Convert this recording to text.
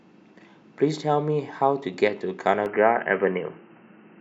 please tell me how to get to Kenanga Avenue